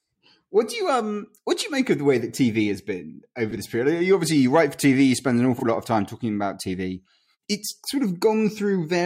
What do you um what do you make of the way that TV has been over this period? You obviously you write for TV, you spend an awful lot of time talking about TV. It's sort of gone through